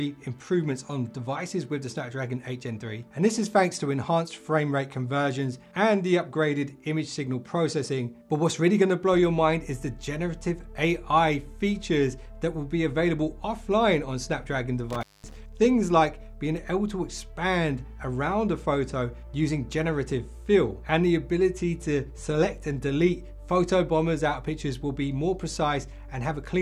improvements on devices with the Snapdragon 8 Gen 3. And this is thanks to enhanced frame rate conversions and the upgraded image signal processing. But what's really gonna blow your mind is the generative AI features that will be available offline on Snapdragon devices. Things like being able to expand around a photo using generative fill and the ability to select and delete Photo bombers out pictures will be more precise and have a cleaner